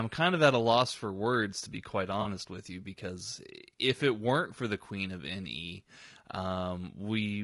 kind of at a loss for words, to be quite honest with you, because if it weren't for the Queen of NE, um, we